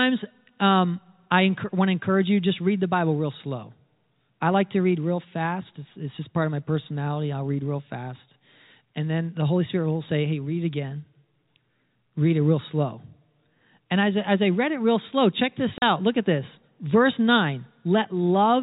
um, I enc- want to encourage you just read the Bible real slow. I like to read real fast. It's, it's just part of my personality. I'll read real fast. And then the Holy Spirit will say, hey, read again. Read it real slow. And as, as I read it real slow, check this out. Look at this. Verse 9 Let love